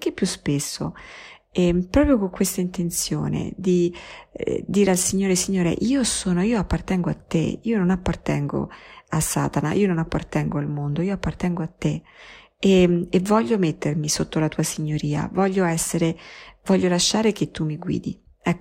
anche più spesso, e proprio con questa intenzione di eh, dire al Signore, Signore, io sono, io appartengo a te, io non appartengo a Satana, io non appartengo al mondo, io appartengo a te. E, e voglio mettermi sotto la tua signoria, voglio essere, voglio lasciare che tu mi guidi.